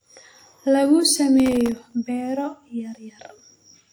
lagu sameeyo beero yaryar.